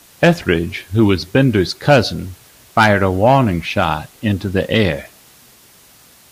Etheridge, who was Bender's cousin, fired a warning shot into the air.